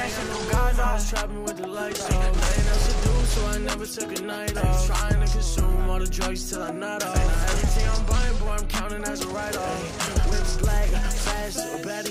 at shit through God's eyes. Trapping with the lights off, nothing else to do, so I never took a night off. Trying to consume all the drugs till I'm not off. Everything I'm buying, boy, I'm counting as a write-off. Whips black, fast, a baddie